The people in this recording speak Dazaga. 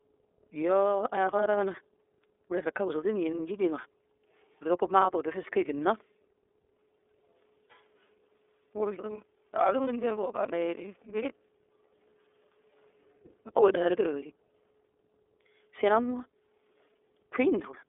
Îyoo a fadirgaa na mire tabka ini zundu diiŋa loko mafur ôwel ŋa tigisig sigin unnu kûyin duro.